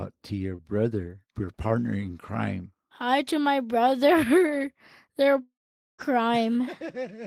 to your brother, your partner in crime? Hi to my brother, their crime.